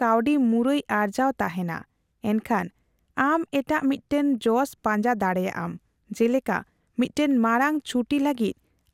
ᱠᱟᱣᱰᱤ ᱢᱩᱨᱟᱹᱭ ᱟᱨᱡᱟᱣ ᱛᱟᱦᱮᱸᱱᱟ, ᱮᱱᱠᱷᱟᱱ ᱟᱢ ᱮᱴᱟᱜ ᱢᱤᱫᱴᱟᱝ ᱡᱚᱥ ᱯᱟᱸᱡᱟ ᱫᱟᱲᱮᱭᱟᱜ ᱟᱢ, ᱡᱮᱞᱮᱠᱟ ᱢᱤᱫᱴᱟᱝ ᱢᱟᱲᱟᱝ ᱪᱷᱩᱴᱤ ᱞᱟᱹᱜᱤᱫ